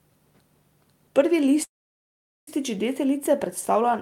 Prvi listič deteljice predstavlja